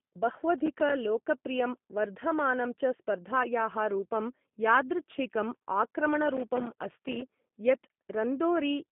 बह्वधिकलोकप्रियं वर्धमानं च स्पर्धायाः रूपं यादृच्छिकम् आक्रमणरूपम् अस्ति, यत् रन्दोरी